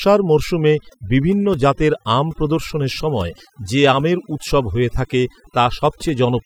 মরশুমে বিভিন্ন জাতের আম প্রদর্শনের সময় যে আমের উৎসব হয়ে থাকে, তা সবচেয়ে